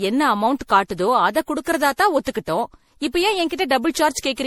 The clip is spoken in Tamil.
என்ன அமௌன்ட் காட்டுதோ அதை கொடுக்கறதாதான் ஒத்துக்கிட்டோம். இப்ப ஏன் என்கிட்ட டபுள் சார்ஜ் கேக்குறீங்க?